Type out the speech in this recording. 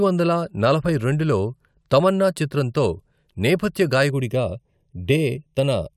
వందల నలభై రెండులో తమన్నా చిత్రంతో నేపథ్య గాయకుడిగా డే తన